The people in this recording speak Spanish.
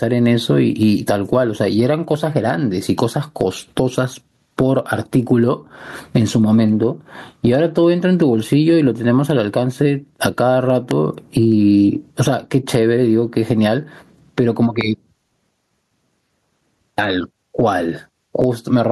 en eso y, y tal cual, o sea, y eran cosas grandes y cosas costosas por artículo en su momento. Y ahora todo entra en tu bolsillo y lo tenemos al alcance a cada rato y, o sea, qué chévere, digo, qué genial, pero como que Tal cual. Justo me